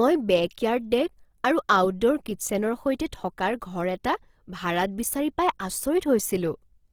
মই backyard deck আৰু outdoor কিটছেনৰ সৈতে থকাৰ ঘৰ এটা ভাড়াত বিচাৰি পাই আচৰিত হৈছিলো।